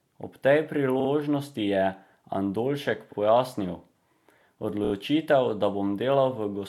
Ob tej priložnosti je Andoljšek pojasnil: "Odločitev, da bom delal v